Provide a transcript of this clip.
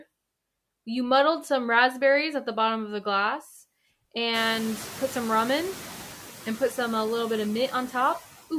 You muddled some raspberries at the bottom of the glass and put some rum in and put some a little bit of mint on top